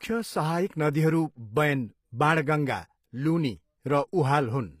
मुख्य सहायक नदीहरू बैन, बाणगङ्गा, लुनी र उहाल हुन्।